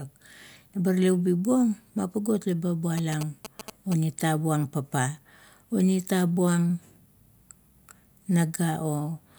Laba tale ubibong, mani laba bualang un ita buang papa, o ita buang naga, o